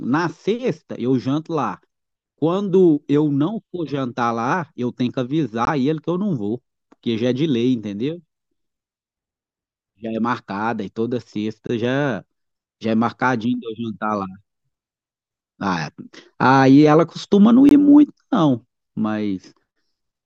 Na sexta eu janto lá. Quando eu não for jantar lá, eu tenho que avisar ele que eu não vou, porque já é de lei, entendeu? Já é marcada e toda sexta já, já é marcadinho de eu jantar lá. Ah, aí ela costuma não ir muito, não, mas,